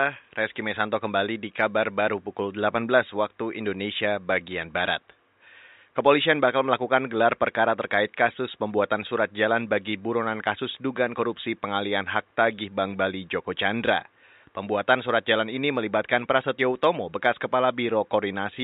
Reski Mesanto kembali di kabar baru pukul 18 waktu Indonesia bagian Barat. Kepolisian bakal melakukan gelar perkara terkait kasus pembuatan surat jalan bagi buronan kasus dugaan korupsi pengalian hak tagih Bank Bali Joko Chandra. Pembuatan surat jalan ini melibatkan Prasetyo Utomo, bekas Kepala Biro Koordinasi